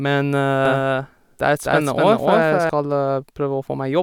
Men det er et spennende år, for jeg skal p prøve å få meg